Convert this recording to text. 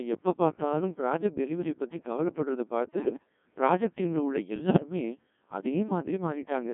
எப்ப பார்த்தாலும் ப்ராஜக்ட் டெலிவரிய பத்தி கவலப்படறத பார்த்து ப்ராஜக்ட் டீம்ல உள்ள எல்லாரும் அதே மாதிரி மாறிட்டாங்க.